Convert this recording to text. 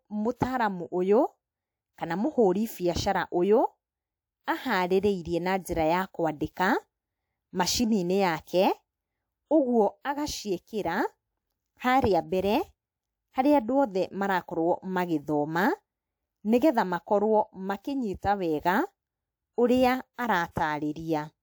mũtaaramu ũyũ kana mũhũri biacara ũyũ aharĩrĩirie na njĩra ya kũandĩka macini-inĩ yake, ũguo agaciĩkĩra harĩa mbere harĩa andũ othe marakorwo magĩthoma, nĩ getha makorwo makĩnyita wega ũrĩa aratarĩrĩa.